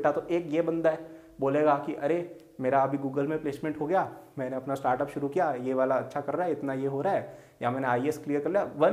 तो एक ये बंदा है बोलेगा कि अरे मेरा अभी गूगल में प्लेसमेंट हो गया मैंने अपना स्टार्टअप शुरू किया ये वाला अच्छा कर रहा है इतना ये हो रहा है या मैंने आई क्लियर कर लिया वन